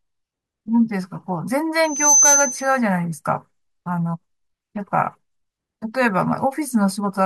なんていうんですか、こう、全然業界が違うじゃないですか。あの、やっぱ、例えば、まあ、オフィスの仕事だ